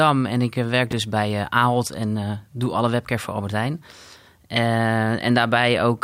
en ik eh, werk dus bij Ahold en doe alle webcare voor Albert Heijn. en daarbij ook,